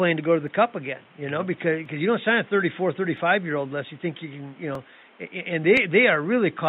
playing to go to the cup again, you know, mm-hmm. because because you don't sign a 34, 35 year old unless you think you can, you know, and they they are really caught